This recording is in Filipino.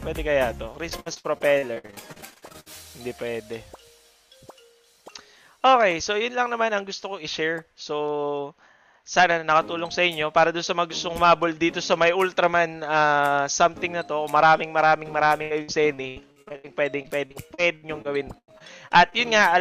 Pwede kaya to. Christmas propeller. Hindi pwede. Okay, so yun lang naman ang gusto kong i-share. So, sana nakatulong sa inyo para doon sa mga gustong mabol dito sa may Ultraman uh, something na to o maraming maraming marami kayong seni pwedeng pwedeng pwedeng pwede nyong gawin to at yun nga ala,